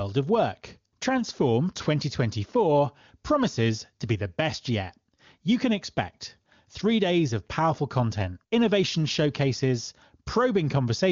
of work. Transform 2024 promises to be the best yet. You can expect Three days of powerful content, innovation showcases, probing